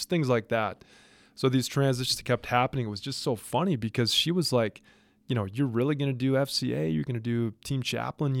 things like that. So these transitions kept happening. It was just so funny because she was like, you know, you're really going to do FCA, you're going to do team chaplain, you